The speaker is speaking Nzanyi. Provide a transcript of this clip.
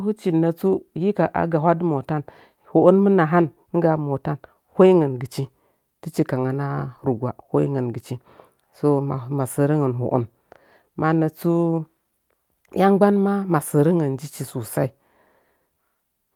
hɨchin nətsu hekam agahwadɨ motal ho'on mɨ nahan mətan hoingəgɨchi tɨchi kangən a rɨgwa hoingəngɨchi tɨchi kangən sa ma ma sərəngən ho'on manntsu iyammgban ma səvəngən njich sosai